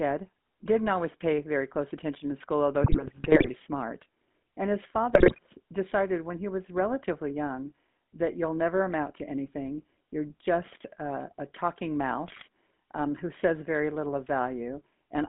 kid, didn't always pay very close attention to school, although he was very smart. And his father decided when he was relatively young that you'll never amount to anything. You're just a, a talking mouse um, who says very little of value, and